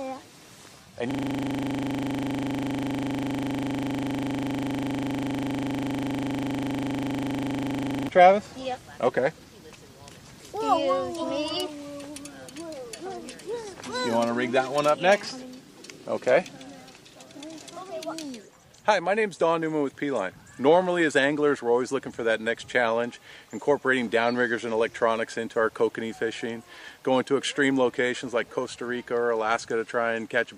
there. And it, Travis? Yep. Okay. Excuse me. You want to rig that one up next? Okay. Hi, my name's Don Newman with P-Line. Normally, as anglers, we're always looking for that next challenge, incorporating downriggers and electronics into our kokanee fishing, going to extreme locations like Costa Rica or Alaska to try and catch a